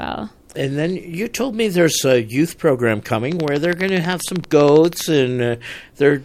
well and then you told me there's a youth program coming where they're going to have some goats and uh, there